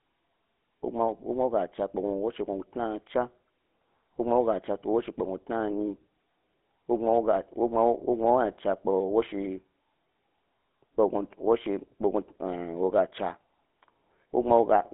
kpe woshi kpe tnachna, wogbma woga chna kpe woshi kpe tnanyi, wogbma wogbma wogachna kpe woshi, kpe woshi e hye wogachna, wogbma